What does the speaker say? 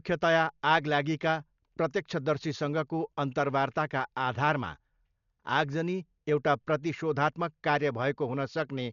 मुख्यतया आगलागीका प्रत्यक्षदर्शीसँगको अन्तर्वार्ताका आधारमा आगजनी एउटा प्रतिशोधात्मक कार्य भएको हुनसक्ने